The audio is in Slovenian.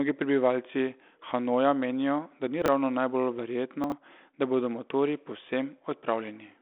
mnogi prebivalci Hanoja menijo, da ni ravno najbolj verjetno, da bodo motorji povsem odpravljeni.